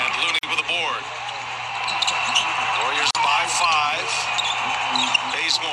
Looney with a board. Warriors by five. Baysmore,